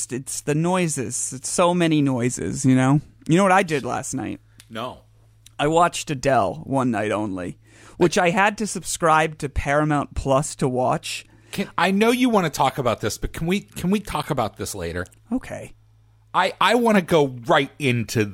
it's the noises. It's so many noises, you know. You know what I did last night? No. I watched Adele one night only, which I had to subscribe to Paramount Plus to watch. Can, I know you want to talk about this, but can we can we talk about this later? Okay. I I want to go right into